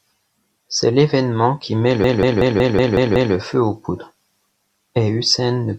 C'est l'événement qui met le feu aux poudres, et Hussein ne